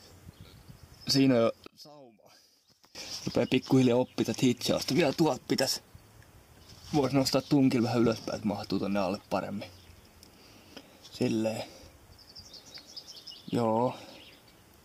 Siinä on jo sauma. Rupee pikkuhiljaa oppita tätä hitchausta. Vielä tuolta pitäisi voisi nostaa tunkin vähän ylöspäin, että mahtuu tonne alle paremmin. Silleen. Joo.